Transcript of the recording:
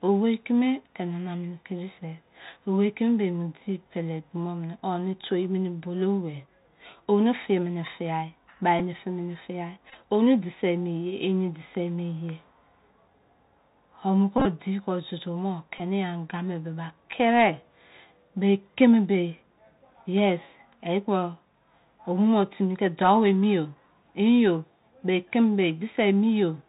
Owei kimi ki nama mini kinii se, owei kimi be, e mo di pele mini. Oni toi mini bolou me. Oni fimini fiyai, ba eni fimini fiyai. Oni dise emi ye, ba eni dise emi ye. Omu kon di kon zozo mo keni anga me bi ba, kiri, be kimi be, yes. E kpo omomo timi ki dou emi yo. Yingo, mi kimi be, e dise emi yo.